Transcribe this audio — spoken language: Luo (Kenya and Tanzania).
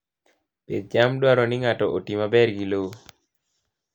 Pidh cham dwaro ni ng'ato oti maber gi lowo.